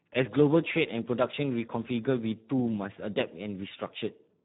as global trade and production reconfigure we too must adapt and restructure